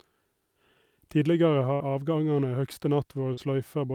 Tidlegare har avgangane høgste natt vore sløyfa